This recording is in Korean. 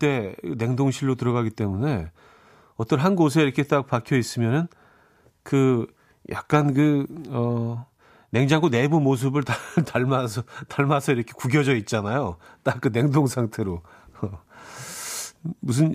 때 냉동실로 들어가기 때문에 어떤 한 곳에 이렇게 딱 박혀 있으면은 그 약간 그, 어, 냉장고 내부 모습을 다, 닮아서, 닮아서 이렇게 구겨져 있잖아요. 딱 그 냉동 상태로. 무슨